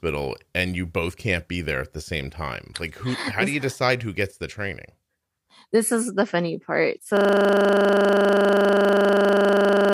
hospital and you both can't be there at the same time? Like, who? How do you decide who gets the training? This is the funny part. So